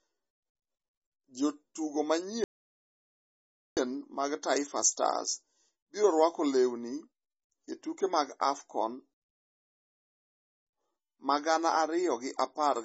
Jotugo manyien mag Taifa Stars biro rwako lewni e tuke mag AFCON ma gana ariyo gi apar